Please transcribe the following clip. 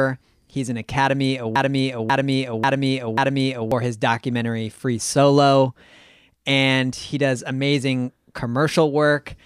He's an Academy Award for his documentary Free Solo. And he does amazing commercial work.